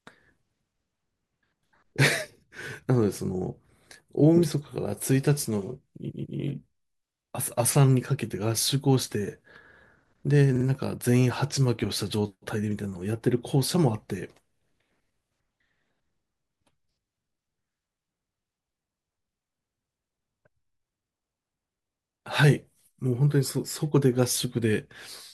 なので、その、大晦日から1日のい朝、朝にかけて合宿をして、で、なんか全員鉢巻きをした状態でみたいなのをやってる校舎もあって、はい。もう本当にそ、そこで合宿で、